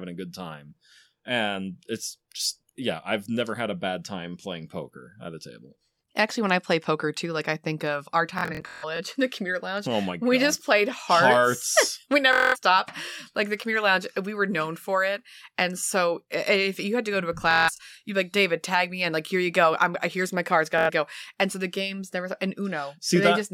a good time and it's just yeah i've never had a bad time playing poker at a table actually when I play poker too, like I think of our time in college, the commuter lounge. Oh my god. We just played hearts. hearts. we never stopped. Like the commuter lounge, uh, we were known for it. And so if you had to go to a class, you'd like, David, tag me in. Like, here you go. I'm uh, here's my cards, gotta go. And so the games never and Uno. See so they that, just